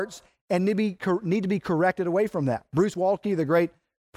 and need to be, cor- need to be corrected away from that. Bruce Waltke, the great